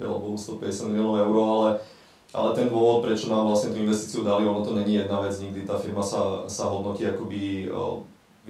alebo 150 miliónov eur, ale, ale ten dôvod, prečo nám vlastne tú investíciu dali, ono to není jedna vec, nikdy tá firma sa, sa hodnotí akoby eh,